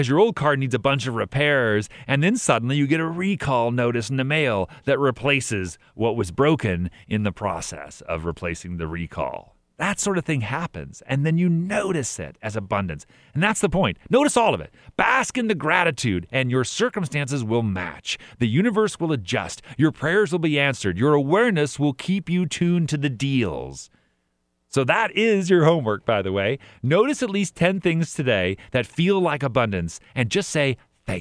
your old car needs a bunch of repairs, and then suddenly you get a recall notice in the mail that replaces what was broken in the process of replacing the recall. That sort of thing happens, and then you notice it as abundance. And that's the point. Notice all of it. Bask in the gratitude, and your circumstances will match. The universe will adjust. Your prayers will be answered. Your awareness will keep you tuned to the deals. So that is your homework, by the way. Notice at least 10 things today that feel like abundance and just say thank